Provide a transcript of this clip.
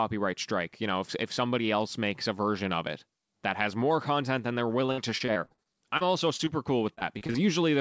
copyright strike, you know, if if somebody else makes a version of it that has more content than they're willing to share I'm also super cool with that because usually they're